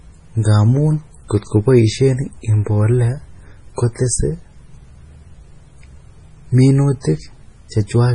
ngamun kotko boisien mbolea kotese minutik chechwaget